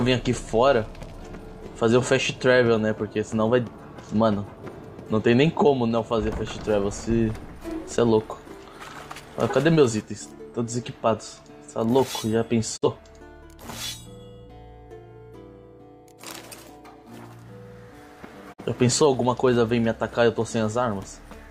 vir aqui fora. Fazer o fast travel, né? Porque senão vai... Mano, não tem nem como não fazer fast travel, se você é louco. cadê meus itens? Estão desequipados. Você é louco? Já pensou? Já pensou alguma coisa vem me atacar e eu tô sem as armas?